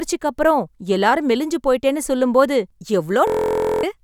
முயற்சிக்கப்பறம் எல்லாரும் மெலிஞ்சு போய்ட்டேன்னு சொல்லும் போது எவ்ளோ